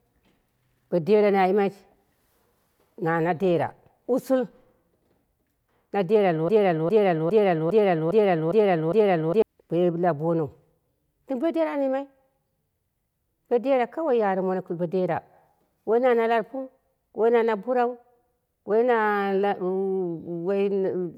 bo dera na yimai na na dera ushul na dera lona woi labonou bo dera ana yimai bodera kawai yeremono gɨn bodera, woina na larpuwu woi na na burau, woi na